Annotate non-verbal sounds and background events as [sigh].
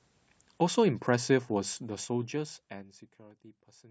[noise] also impressive were the soldiers and security personnel